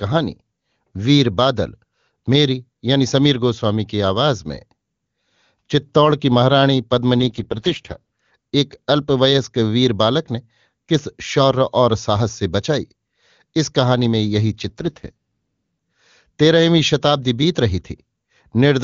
कहानी वीर बादल मेरी यानी समीर गोस्वामी की आवाज में चित्तौड़ की महारानी पद्मनी की प्रतिष्ठा एक अल्पवयस्क वीर बालक ने किस शौर्य और साहस से बचाई इस कहानी में यही चित्रित है तेरहवीं शताब्दी बीत रही थी निर्दय